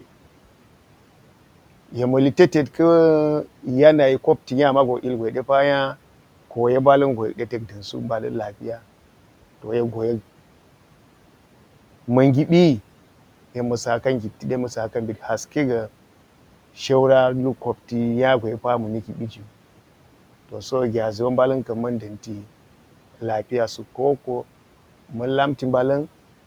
yek ma̱litet ka yanayi kopti nya mawu ilgwe de pa nya koye mbala̱n go yek ɗe ta̱la ɗa̱n suk mba la̱n lafiya. To yek go yekma̱ ngiɓi – yek ma saka ngipti de ma̱ sako mbit haske ga shaura lu kopti nya gwe de pa ma̱mi ngibi ju. To so gyaʒi wo mbala̱n ka̱n ma̱n da̱nti lafiya suk kowoko, ma̱n lamti – mbala̱n.